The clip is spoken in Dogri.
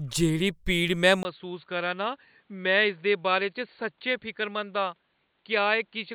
जेह्‌ड़ी पीड़ में मसूस करा नां, में इसदे बारे च सच्चैं फिकरमंद आं । क्या एह् किश